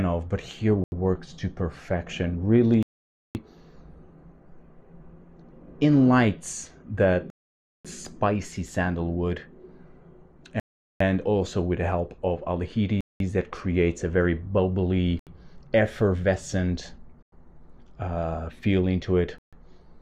of, but here works to perfection. Really enlights that spicy sandalwood and also with the help of aldehydes that creates a very bubbly, effervescent uh, feeling to it.